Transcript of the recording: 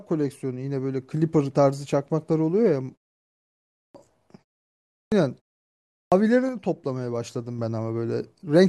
koleksiyonu yine böyle Clipper tarzı çakmaklar oluyor ya. İşte o Aynen. mavileri de toplamaya başladım ben ama böyle renk